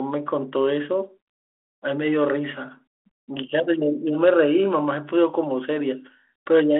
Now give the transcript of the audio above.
me contó eso, Ahí me dio risa. Y claro, yo, yo me reí, mamá se puso como seria. Pero ya